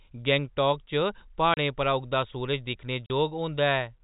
गंगटोक च प्हाड़ें पर उगदा सूरज दिक्खने जोग होंदा ऐ।